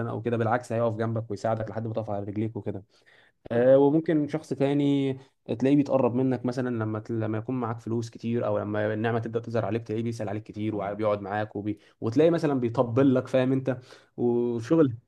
او كده بالعكس هيقف جنبك ويساعدك لحد ما تقف على رجليك وكده آه، وممكن شخص تاني تلاقيه بيتقرب منك مثلا لما ت- لما يكون معاك فلوس كتير او لما النعمه تبدا تظهر عليك تلاقيه بيسال عليك كتير وبيقعد معاك وبي... وتلاقي مثلا بيطبل لك فاهم انت وشغل